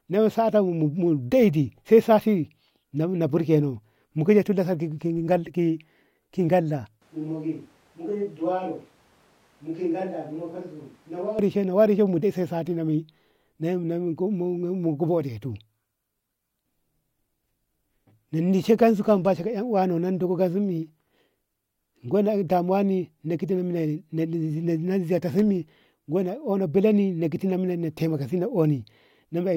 na daidi sai sati na burgeno ki ngalda mu moye ki duwaro muke ngalda muke potiskum na wur dishenu na wur dishebu mu dai na sai sati na maiyi na inko gode na dishe ka yan uwani na damuwani da kaji na zeta sunni on no belle ni na taimakasi ne onni